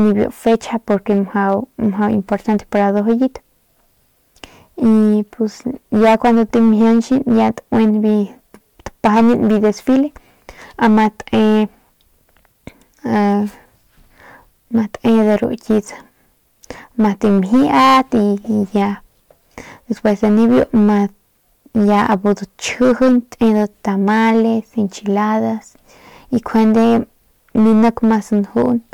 nibiu fecha porque para ndujuyet y ya kuandu tamjiachan ya tauin bi tapajañin biu desfile ama te ama te ru kit ma tamjiat y ya despues de nibiu ya abudat chjijiñ te tamales enchiladas y njuende ru nduk mas njun.